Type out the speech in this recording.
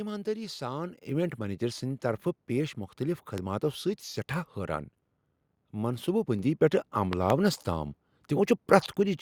ایماندٲری سان event manager سٕنٛد طرفہٕ پیش مختلف خدماتو سۭتۍ سیٹھاہ حیران ۔ منصوبہٕ بندی پیٹھٕہ عملاونس تام، تِمو چھِ پریتھ کُنہِ